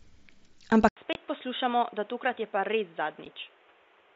Ampak spet poslušamo, da tokrat je pa res zadnjič.